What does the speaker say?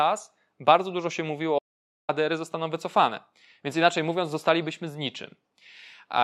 czas bardzo dużo się mówiło ADR-y zostaną wycofane. Więc inaczej mówiąc, zostalibyśmy z niczym.